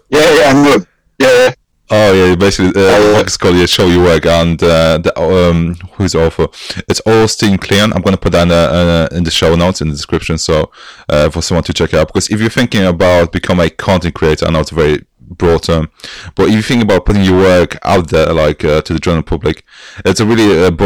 Yeah, yeah, I know it. Yeah, yeah. Oh yeah, basically uh, the uh, book is called yeah, "Show Your Work," and uh, the, um, who's the author? It's Austin Kleon. I'm gonna put that in the, in the show notes in the description, so uh, for someone to check out. Because if you're thinking about becoming a content creator, I know it's very broader. But if you think about putting your work out there, like uh, to the general public, it's a really a uh,